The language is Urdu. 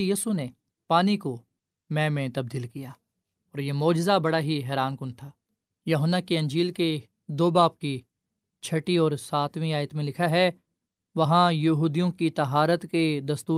نے پانی کو میں میں تبدیل کیا اور یہ معجزہ بڑا ہی حیران کن تھا یمنا کی انجیل کے دو باپ کی چھٹی اور ساتویں آیت میں لکھا ہے وہاں یہودیوں کی تہارت کے دستور